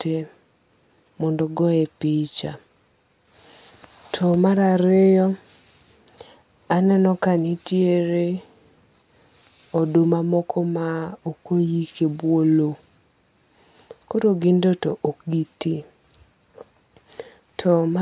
mondo goye picha. To mar ariyo, aneno ka nitiere oduma moko ma ok oyiki e buo low. Koro gin to ok gi ti. To